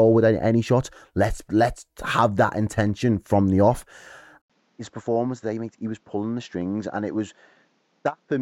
goal with any, any shot. Let's let's have that intention from the off. His performance they made. he was pulling the strings, and it was that for